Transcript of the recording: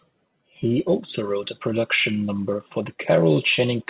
He also wrote a production number for the Carol Channing